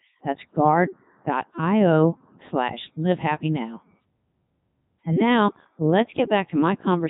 That's guard.io slash live happy now. And now let's get back to my